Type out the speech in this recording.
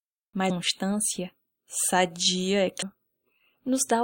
Mas constância, sadia, é claro, nos dá